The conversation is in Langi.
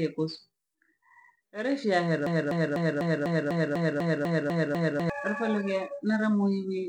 ekoswi erishyahero sakokooro nara muhibhi